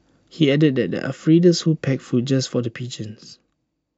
he added that there are feeders who pack food just for the pigeons